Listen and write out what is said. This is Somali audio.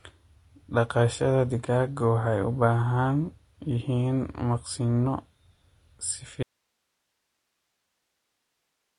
Daqashada digaagku waxay u baahan yihiin maqsinno si fiican neefsado.